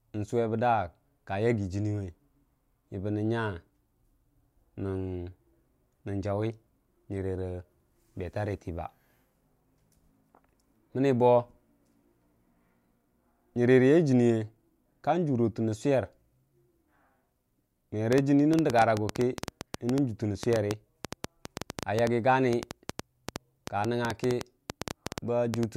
n'suwe da ka yaggi jənni bənn nya nən jawi nyəeəbeta rə bə məni bo nyərə yeu jə ka jutən siwr merə jən nən dəgga ra gukə mənən juttən swerə a yaggi ni ka nəngnga kə ba jutən